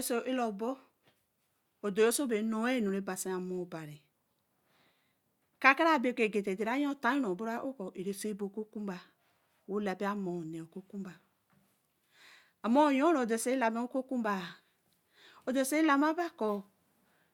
so alabo. odoi so ba noi-nu re base amor-oba ri. ka ka bāī koo egeta dere yon tan ro ebow ā ō kōō ā re nsen ōkō kū bā. odesiˏlâmâ kōō